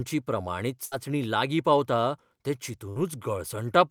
आमची प्रमाणीत चांचणी लागीं पावता तें चिंतूनच गळसणटा